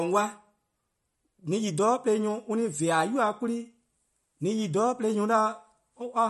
:on 'kwa, :an yi- dha 'de nyor+-a :kpa-dih 'yuba 'kwla+, :an yi-' dha 'de nyor+-a no a